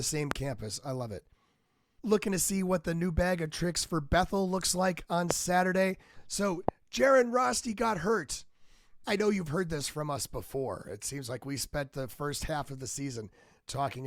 same campus. I love it. Looking to see what the new bag of tricks for Bethel looks like on Saturday. So, Jaron Rosti got hurt I know you've heard this from us before. It seems like we spent the first half of the season talking